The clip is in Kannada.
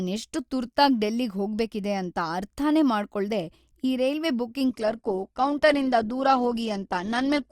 ಎಷ್ಟ್‌ ತುರ್ತಾಗ್‌ ಡೆಲ್ಲಿಗ್‌ ಹೋಗ್ಬೇಕಿದೆ ಅಂತ ಅರ್ಥನೇ ಮಾಡ್ಕೋಳ್ದೇ ಈ ರೈಲ್ವೇ ಬುಕಿಂಗ್‌ ಕ್ಲರ್ಕು ಕೌಂಟರಿಂದ ದೂರ ಹೋಗಿ ಅಂತ ನನ್ಮೇಲ್‌